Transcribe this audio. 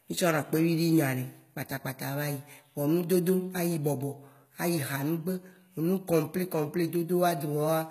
Mi tsɔna kpeviɖi nyanè kpata kpata a va yi. Vɔ nudodo ayi bɔbɔ, a yi ha ŋugbe, enu kɔmplé kɔmplé dodo a dro woa,